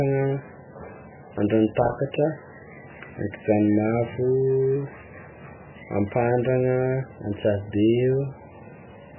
Andrantakatra, Ankijanomavo, Ampandragna, Antsahabe eo,